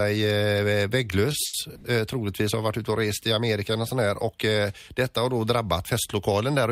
sig eh, vägglöss, troligtvis har varit ute och rest i Amerika och sådär och detta har då drabbat festlokalen där